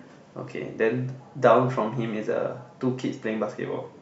okay then down from him is uh two kids playing basketball